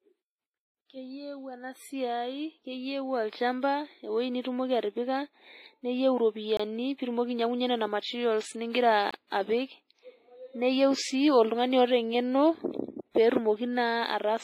Keyieu ena siai ,keyieu olchamba ,ewuoi nitumoki atipika neyieu iropiyiani pitumoki nena materials ningira apik, neyieu sii oltungani oota engeno petumoki naa taasa